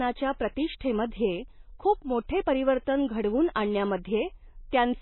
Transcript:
भवनाच्या प्रतिष्ठेमध्ये खूप मोठे परिवर्तन घडवून आणण्यामध्ये त्यांचे